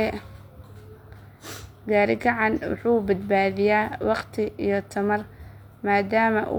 gaari gacan wuxuu badbaadiyaa waqti iyo tamar maadaama uu